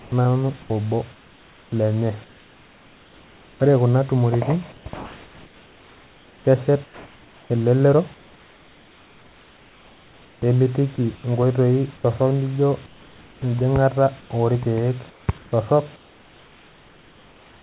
nanu obo lenye ore kuna tumoritin keshet elelero nemitiki inkoitoi torrok nijo enjing'ata orkeek torrok